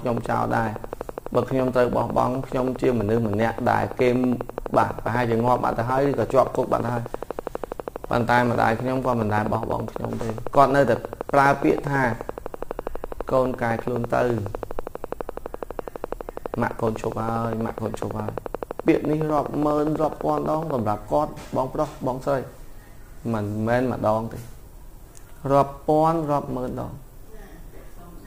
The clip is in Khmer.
ខ្ញុំចោលដែរបើខ្ញុំត្រូវបោះបង់ខ្ញុំជាមនុស្សម្នាក់ដែលគេបាទប្រហែលជាងាប់បាត់ទៅហើយឬក៏ជាប់គុកបាត់ទៅហើយប៉ុន្តែម្ដាយខ្ញុំគាត់មិនដែលបោះបង់ខ្ញុំទេគាត់នៅតែប្រើពាក្យថាកូនកាយខ្លួនទៅម៉ាក់កូនឈប់ហើយម៉ាក់កូនឈប់ហើយពាក្យនេះរាប់ម៉ឺនរាប់ពាន់ដងសម្រាប់គាត់បងប្រុសបងស្រីមិនមែនម្ដងទេរាប់ពាន់រាប់ម៉ឺនដង